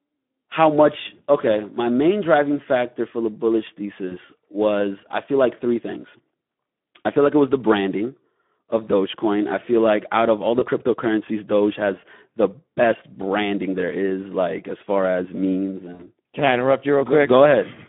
How much? Okay, my main driving factor for the bullish thesis was I feel like three things. I feel like it was the branding of Dogecoin. I feel like out of all the cryptocurrencies, Doge has the best branding there is, like as far as memes and. Can I interrupt you real Go- quick? go ahead.